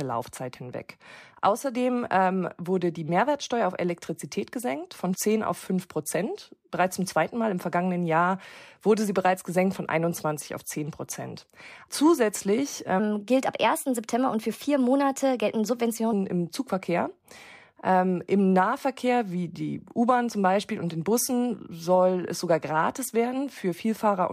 Laufzeit hinweg weg. Außerdem ähm, wurde die Mehrwertsteuer auf Elektrizität gesenkt von 10 auf 5 Prozent. Bereits zum zweiten Mal im vergangenen Jahr wurde sie bereits gesenkt von 21 auf 10 Prozent. Zusätzlich ähm, gilt ab 1. September und für vier Monate gelten Subventionen im Zugverkehr. Ähm, Im Nahverkehr, wie die U-Bahn zum Beispiel und den Bussen, soll es sogar gratis werden für Vielfahrer